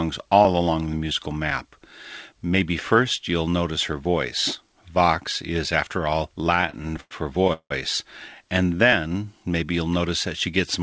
all along the musical map. Maybe first you'll notice her voice. Vox is, after all, Latin for voice, and then maybe you'll notice that she gets